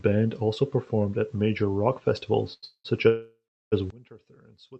band also performed at major rock festivals such as Winterthur in Switzerland.